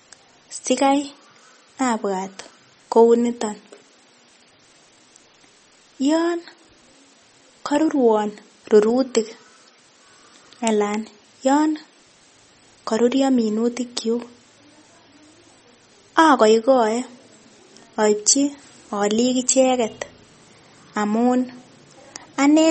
sikai abwat kounito, yon korurwon rurutik alan yon karurio minutikyuk akoikoe aipchi aalik icheket amun